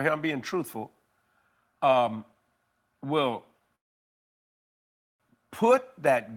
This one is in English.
here, I'm being truthful, um, will put that